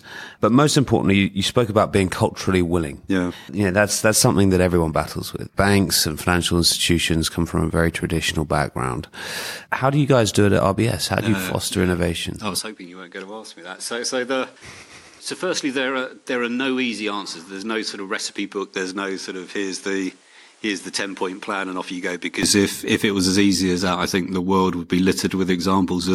But most importantly, you, spoke about being culturally willing. Yeah. You know, that's that's something that everyone battles with. Banks and financial institutions come from a very traditional background. How do you guys do it at RBS? How do you uh, foster innovation? I was hoping you weren't going to ask me that. So so the So, firstly, there are there are no easy answers. There's no sort of recipe book. There's no sort of here's the here's the 10 point plan and off you go. Because if, if it was as easy as that, I think the world would be littered with examples